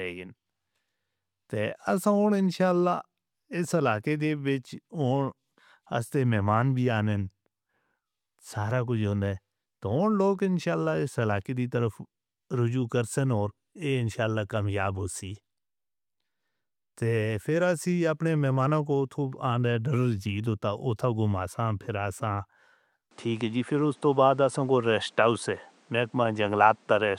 رہ گئے۔ تے اساں ہون انشاءاللہ اس علاقے دے بچ ہون اس تے مہمان بھی آنے۔ سارا کچھ ہونے۔ تو ہون لوگ انشاءاللہ اس علاقے دی طرف رجوع کرسن اور یہ انشاءاللہ کامیاب ہو سی۔ تے پھر اسیں اپنے مہمانوں کو اتھو آنے دروز جیتو تا اتھو گھماتا ہیں پھر اساں ٹھیک ہے جی۔ پھر اس تو بعد اساں کو ریسٹ ہاؤس ہے۔ میں اکمہ جنگلات تا ریسٹ